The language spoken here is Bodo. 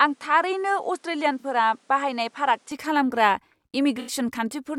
आं थारैनो अस्ट्रेलियानफोरा बाहायनाय फारागथि खालामग्रा इमीग्रेसन खान्थिफोरनि